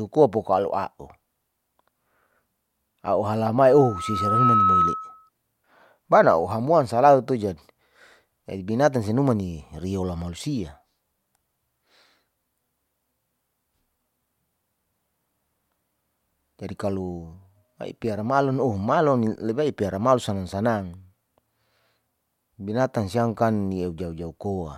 koa pokalo a'u, a'u halamai oh sisoiremoile bana a'u hamwan salu to jadi. Bimatan si numan ni riola malusia `jadi kalo ai piara malun oh malon ni lebai binatan siang kan nia jau-jau koa.